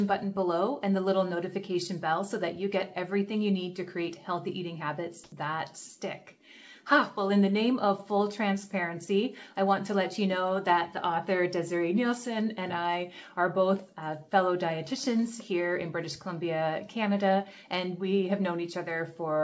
button below and the little notification bell so that you get everything you need to create healthy eating habits that stick. Ha, well, in the name of full transparency, I want to let you know that the author Desiree Nielsen and I are both uh, fellow dietitians here in British Columbia, Canada, and we have known each other for